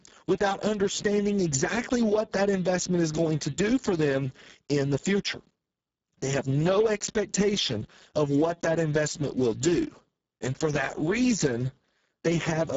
without understanding exactly what that investment is going to do for them in the future. They have no expectation of what that investment will do. And for that reason, they have a